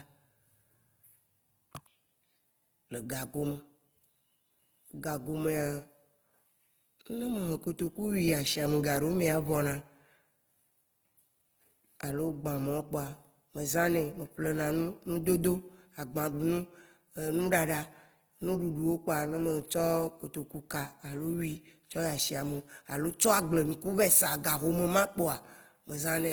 Lé ega gome: ga gomèa, né me hĩ kotoku wi yi ashimè gaɖoomɛ evɔna. Alo gbã mawo kpoa me zãnɛ. Me ƒlénanu: nudodo, agbãɖunu, enuɖaɖa, nuɖuɖuwo kpoa, né me tsɔ kotoku ka alo wi tsɔ yi ashimè alo tsɔ agblé nuku vayi sa éga home ma kpoa, me zãnɛ lé